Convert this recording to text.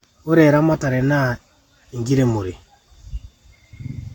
ore eramatare naa enkiremore